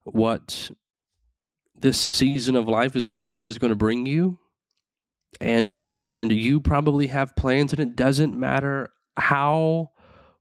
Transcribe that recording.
what this season of life is going to bring you. And you probably have plans, and it doesn't matter how